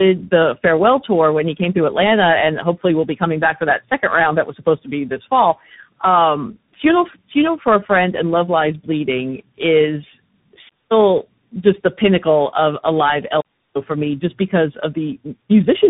did the farewell tour when he came through Atlanta, and hopefully we'll be coming back for that second round that was supposed to be this fall. Um, funeral, funeral for a friend, and Love Lies Bleeding is still just the pinnacle of a live Elton for me, just because of the musicianship